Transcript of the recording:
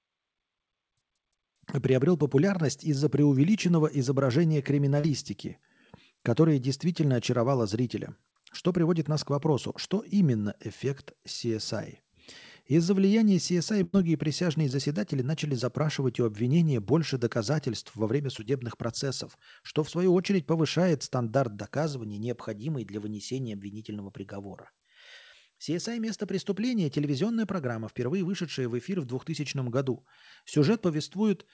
приобрел популярность из-за преувеличенного изображения криминалистики – которая действительно очаровала зрителя. Что приводит нас к вопросу, что именно эффект CSI? Из-за влияния CSI многие присяжные заседатели начали запрашивать у обвинения больше доказательств во время судебных процессов, что в свою очередь повышает стандарт доказывания, необходимый для вынесения обвинительного приговора. CSI «Место преступления» – телевизионная программа, впервые вышедшая в эфир в 2000 году. Сюжет повествует